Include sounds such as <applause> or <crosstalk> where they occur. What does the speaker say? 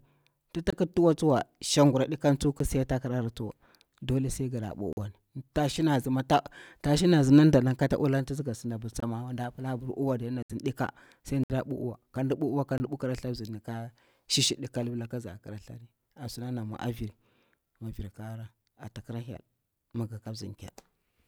to shagurar nɗikani ki si a ta ki rari tsuwa, dole sai ngira ɓu uwani, ta shinanzi nan da nan kata ulan ti tsi tin nga pila nɗikan diya ana tsini sai ndira ɓu uwani, kadi ɓu uwani kan ɓu kira tha nga kamnya mziani ka shishn ɗinka ni kata libila kaza nzari, an suna ana mwa aviri, mi vir ƙi hara atakar. <unintelligible>